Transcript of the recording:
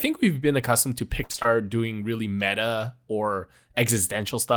think we've been accustomed to Pixar doing really meta or existential stuff